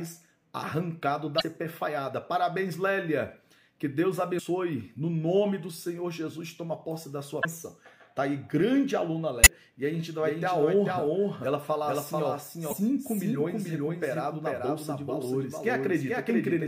arrancado da CP falhada. Parabéns, Lélia. Que Deus abençoe no nome do Senhor Jesus. Toma posse da sua bênção. Tá aí grande aluna Lélia e a gente ainda vai ter a honra dela falar assim, ó, 5 milhões recuperado na bolsa de valores. Quem acredita? Quem crê